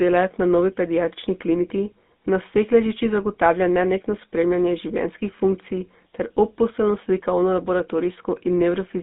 oddelek na novi Pediatrični kliniki na vseh ležiščih zagotavlja nenehno spremljanje življenjskih funkcij ter obposteljno slikovno, laboratorijsko in